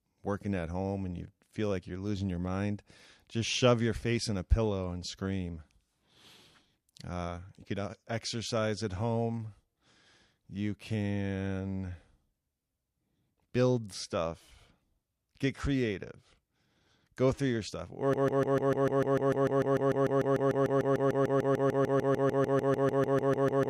working at home and you feel like you're losing your mind, just shove your face in a pillow and scream. Uh, you can uh, exercise at home. You can build stuff, get creative, go through your stuff, organize